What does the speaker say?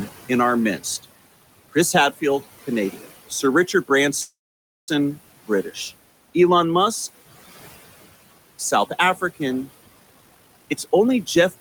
in our midst Chris Hadfield, Canadian, Sir Richard Branson, British, Elon Musk, South African. It's only Jeff